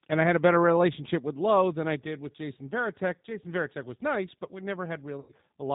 And I had a better relationship with Lowe than I did with Jason Varitek. Jason Varitek was nice, but we never had really a lot